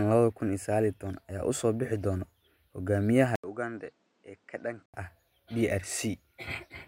2019: Yaa u soo bixi doona hogaamiyaha Uganda ee ka dhanka ah DRC?